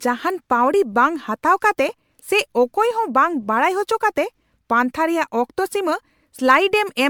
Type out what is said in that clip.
ᱡᱟᱦᱟᱱ ᱯᱟᱹᱣᱲᱤ ᱵᱟᱝ ᱦᱟᱛᱟᱣ ᱠᱟᱛᱮ ᱥᱮ ᱚᱠᱚᱭ ᱦᱚᱸ ᱵᱟᱝ ᱵᱟᱲᱟᱭ ᱦᱚᱪᱚ ᱠᱟᱛᱮ ᱯᱟᱱᱛᱷᱟ ᱨᱮᱭᱟᱜ ᱚᱠᱛᱚ ᱥᱤᱢᱟᱹ ᱥᱞᱟᱭᱤᱰᱮᱢ